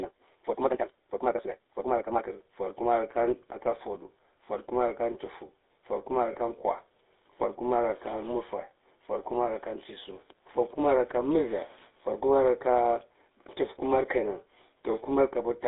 Fodu kumar aka tan fodu kumar aka side fodu kumar aka maker fodu kumar aka fodu fodu kumar aka tufu fodu kumar aka kwa fodu kumar aka murfeh fode kumar aka ntsisu fodu kumar aka mulde fodu kumar aka… tuffu kumar kenan tuffu kumar aka